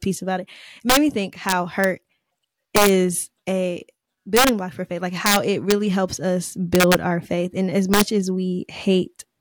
piece about it. it made me think how hurt is a building block for faith, like how it really helps us build our faith. And as much as we hate